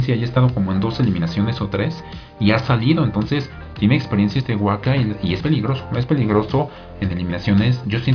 y ha estado como en dos eliminaciones o tres y ha salido. Entonces, tiene experiencia este Huaca y, es peligroso. Es peligroso en eliminaciones. Yo siento